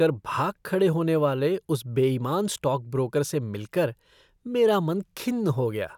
भाग खड़े होने वाले उस बेईमान स्टॉकब्रोकर से मिलकर मेरा मन खिन्न हो गया।